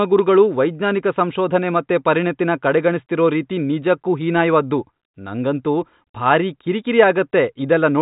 ಧರ್ಮಗುರುಗಳು ವೈಜ್ಞಾನಿಕ ಸಂಶೋಧನೆ ಮತ್ತೆ ಪರಿಣತಿನ ಕಡೆಗಣಿಸ್ತಿರೋ ರೀತಿ ನಿಜಕ್ಕೂ ಹೀನಾಯ್ವಾದ್ದು, ನಂಗಂತೂ ಭಾರೀ ಕಿರಿಕಿರಿ ಆಗತ್ತೆ ಇದೆಲ್ಲ